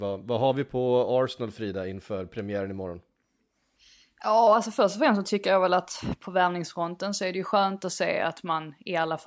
Vad, vad har vi på Arsenal, Frida, inför premiären imorgon? Ja, alltså först och främst så tycker jag väl att på värvningsfronten så är det ju skönt att se att man i alla